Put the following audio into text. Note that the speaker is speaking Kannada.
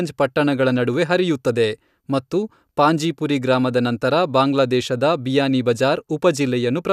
ಪಟ್ಟಣಗಳ ನಡುವೆ ಹರಿಯುತ್ತದೆ ಮತ್ತು ಪಾಂಜೀಪುರಿ ಗ್ರಾಮದ ನಂತರ ಬಾಂಗ್ಲಾದೇಶದ ಬಿಯಾನಿ ಬಜಾರ್ ಉಪಜಿಲ್ಲೆಯನ್ನು